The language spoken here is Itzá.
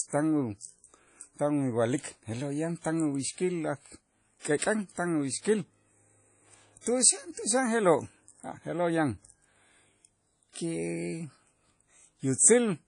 tan u tan inwa'lik je'lo yan tan uyixkil a' k'ek'en tan uyixkil tu'ux xan tu'ux xan je'lo' a' je'lo' yan que yutzil